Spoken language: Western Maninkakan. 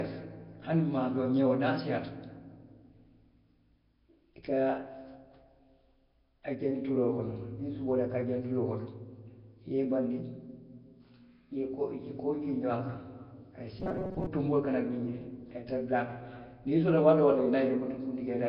siiyaata hani maafeŋ, ňeo niŋ a siiyaata. i ka a ke tuloo le kono. niŋ suboo loŋ, i ka jani tuloo kono. Niŋ i ye bandii, i ye, koo, i ye koo ňiniŋ jamaa baa, a siiyaa domondiŋ puru tonboolu kana duŋ jee. a ye tara dulaa to. Niŋ i soolata waati woo waati, i ye naa, i ye domondiŋ kuntu jee i ye taa,